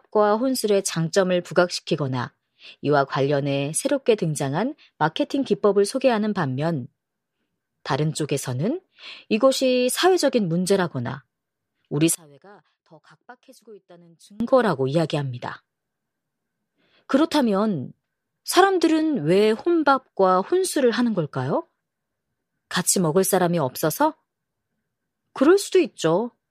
혼술의 장점을 부각시키거나 이와 관련해 새롭게 등장한 마케팅 기법을 소개하는 반면 다른 쪽에서는 이것이 사회적인 문제라거나 우리 사회가 더 각박해지고 있다는 증거라고 이야기합니다. 그렇다면 사람들은 왜 혼밥과 혼술을 하는 걸까요? 같이 먹을 사람이 없어서? 그럴 수도 있죠.